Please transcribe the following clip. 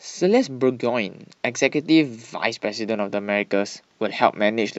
Celeste Burgoyne executive vice president of the Americas will help manage the